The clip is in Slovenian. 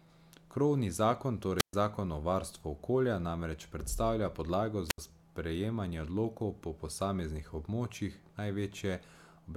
Krovni zakon, torej zakon o varstvu okolja, namreč predstavlja podlago sprejemanje odlokov po posameznih območjih največje